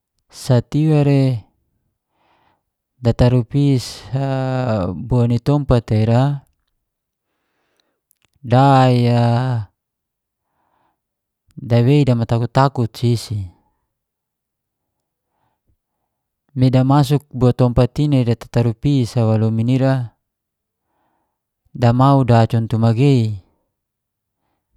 Sat iware dataru pis bo ni tompat ira da i damatuk-matakut isi, me damasuk bo tompat i nai datataru pi wa lomin ira da mau da contoh magei